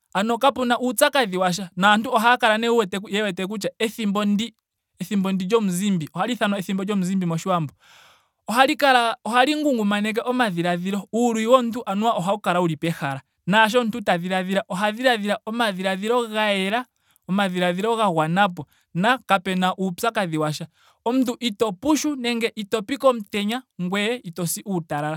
Ano kapuna uupyakadhi washa. naantu ohaa kala nee ye wete ye wete kutya ethimbo ndi. ethimbo ndi lyomuzimbi. ohali ithanwa ethimbo lyomuzimbi moshiwambo ohali kala ohali ngungumaneke omadhiladhilo. uuluyi womuntu anuwa ohawu kala wuli pehala. naasho omuntu ta dhiladhila. oha dhiladhila omadhiladhilo ga yela. omadhiladhilo ga gwanapo. na kapena uupyakadhi washa. Omuntu ito pushu nenge ito pi komutenya. ngweye ito shi uutalala.